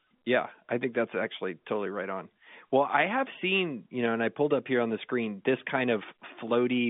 Yeah, I think that's actually totally right on. Well, I have seen, you know, and I pulled up here on the screen this kind of floaty